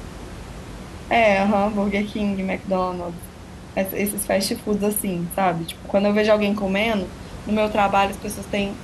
é, aham, Burger King, McDonald's, es- esses fast foods assim, sabe? Tipo, quando eu vejo alguém comendo, no meu trabalho as pessoas têm